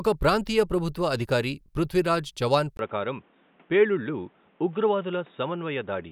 ఒక ప్రాంతీయ ప్రభుత్వ అధికారి, పృథ్వీరాజ్ చవాన్ ప్రకారం, పేలుళ్లు ఉగ్రవాదుల సమన్వయ దాడి.